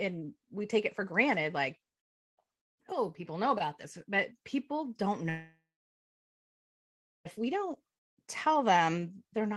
and we take it for granted like oh people know about this but people don't know if we don't tell them they're